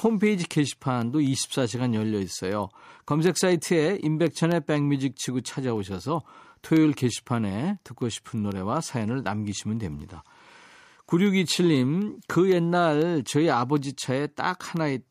홈페이지 게시판도 24시간 열려 있어요. 검색 사이트에 임백천의 백뮤직 치고 찾아오셔서 토요일 게시판에 듣고 싶은 노래와 사연을 남기시면 됩니다. 9627님, 그 옛날 저희 아버지 차에 딱 하나